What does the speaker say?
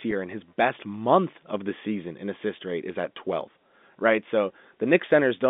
year, in his best month of the season, an assist rate is at 12 right? So the Knicks centers don't